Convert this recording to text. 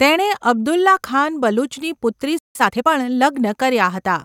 તેણે અબ્દુલ્લા ખાન બલુચની પુત્રી સાથે પણ લગ્ન કર્યા હતા.